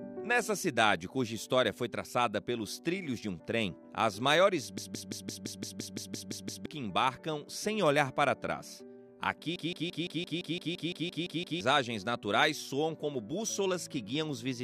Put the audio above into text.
Nessa cidade, cuja história foi traçada pelos trilhos de um trem, as maiores que embarcam sem olhar para trás. Aqui paisagens naturais soam como bússolas que guiam os